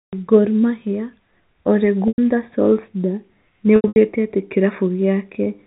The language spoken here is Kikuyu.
Gor Mahia: Ole Gunther Solsder nĩ oigĩte atĩ kĩrabu gĩake